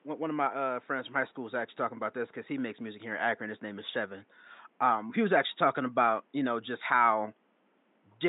one of my uh, friends from high school is actually talking about this because he makes music here in Akron. His name is Chevin. Um, he was actually talking about you know just how